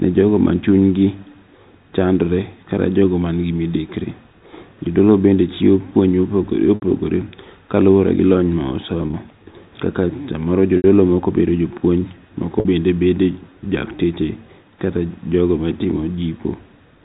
ne jogo machuny gi chandre kata jogo man gi midekre. Jodolo bende chiwo puonj mopogore opogore kaluwore gi lony ma osomo. Kaka samoro jodolo moko bedo jopuonj moko bende bedo dakteche kata jogo matimo jipo.